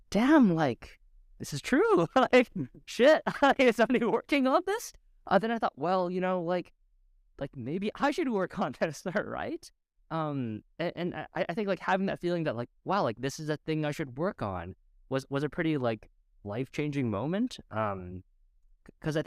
damn, like this is true. like shit, is somebody working on this? Uh, then I thought, well, you know, like like maybe I should work on this, right? Um, and, and I, I think like having that feeling that like wow, like this is a thing I should work on was was a pretty like life changing moment. Um, because I